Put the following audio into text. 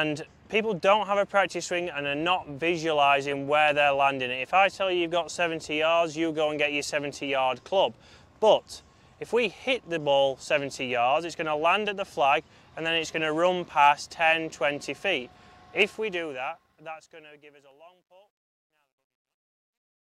and people don't have a practice swing and are not visualising where they're landing it. If I tell you you've got 70 yards, you go and get your 70 yard club. But if we hit the ball 70 yards, it's going to land at the flag and then it's going to run past 10, 20 feet. If we do that, that's going to give us a long putt. Now the buggy's gone. If we